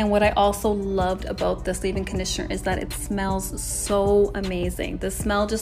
And what I also loved about this leave-in conditioner is that it smells so amazing. The smell just